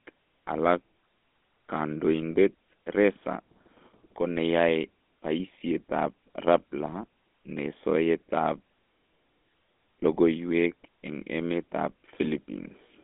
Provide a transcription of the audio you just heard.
alak kandoindet Ressa ko neyae bayisyeetab Rappler , ne soyeetab lokooywek en emeetab Philippines.